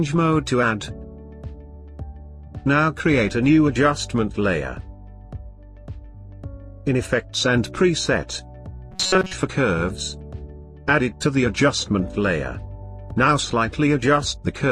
mode to add. Now create a new adjustment layer. In effects and preset. Search for curves. Add it to the adjustment layer. Now slightly adjust the